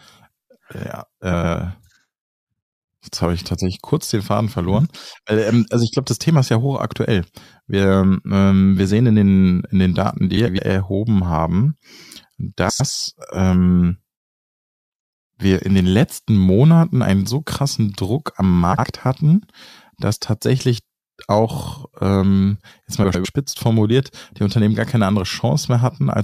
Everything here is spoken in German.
ja, äh, jetzt habe ich tatsächlich kurz den Faden verloren. Ähm, also ich glaube, das Thema ist ja hochaktuell. Wir, ähm, wir sehen in den, in den Daten, die wir erhoben haben, dass ähm, wir in den letzten Monaten einen so krassen Druck am Markt hatten, dass tatsächlich auch, ähm, jetzt mal überspitzt formuliert, die Unternehmen gar keine andere Chance mehr hatten, als